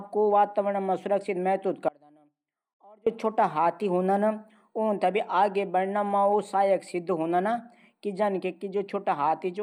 पर्यावरण मा सुरक्षित महसुस जू छुटा हाथी हूदन। ऊथै भी ऊ अगने बढण म सहायक सिद्ध हूदन। कि जनखै जू छुटा हाथी